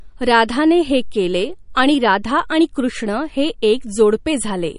राधाने हे केले आणि राधा आणि कृष्ण हे एक जोडपे झाले.